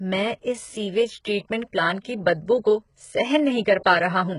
मैं इस sewage treatment plant की बदबू को सहन नहीं पा रहा हूँ।